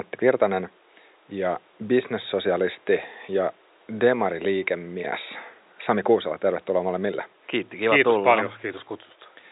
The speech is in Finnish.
Matti Virtanen ja bisnessosialisti ja demariliikemies Sami Kuusala. Tervetuloa molemmille. Kiitti, kiva Kiitos tulla. paljon, kiitos kutsusta.